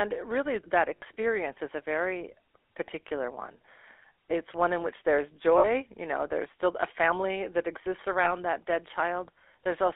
And really, that experience is a very particular one. It's one in which there's joy, you know, there's still a family that exists around that dead child. There's also